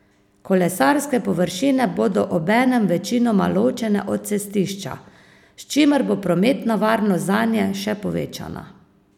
Kolesarske površine bodo obenem večinoma ločene od cestišča, s čimer bo prometna varnost zanje še povečana.